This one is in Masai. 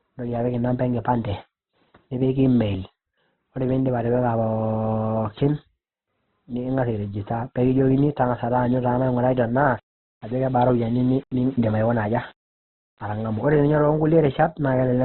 nitoki apik inamba enkipande ,nipik email, ore piidip atipika poookin ningas airegister , pee ekijokini tengas taanyu mainguraki tenaa ajo kebaa iropiyiani nindim aikuna aja. Ore ninye ninye too nkulie rishat naa kelelek